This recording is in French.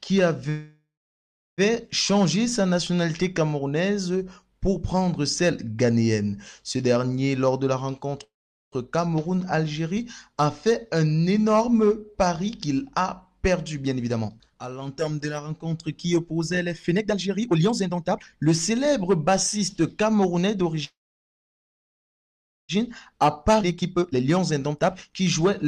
qui avait changé sa nationalité camerounaise pour prendre celle ghanéenne. Ce dernier, lors de la rencontre Cameroun-Algérie, a fait un énorme pari qu'il a perdu, bien évidemment. À l'entame de la rencontre qui opposait les Fennecs d'Algérie aux Lions Indomptables, le célèbre bassiste camerounais d'origine a parié équipe, les Lions Indomptables, qui jouait